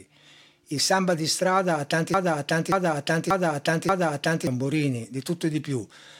il samba di strada ha tanti tamburini, di tutto e di più.